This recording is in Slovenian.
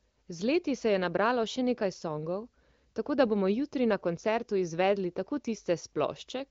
Z leti se je nabralo še nekaj songov, tako da bomo jutri na koncertu izvedli tako tiste s plošče